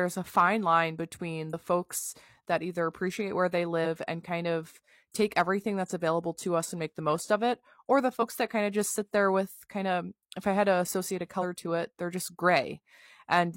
there's a fine line between the folks that either appreciate where they live and kind of take everything that's available to us and make the most of it, or the folks that kind of just sit there with kind of, if I had to associate a color to it, they're just gray. And